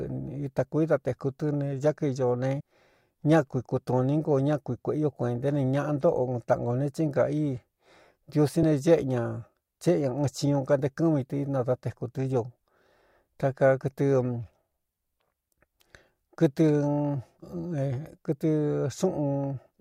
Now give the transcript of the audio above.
itakū i da teku tɨ ne ñá kaño ne ñá kui kutun iní ngo ñá kui kuēꞌe io kuēnté ne ñaꞌa ntóꞌo ɨn taꞌng ō ne tsí n ka í ntiusí ne ñéꞌe ña chéꞌe ña ɨɨn chiun kante kɨ́mi tɨ inadá teku tɨ́ ño ta kakɨtɨ kɨtɨkɨtɨ xúꞌun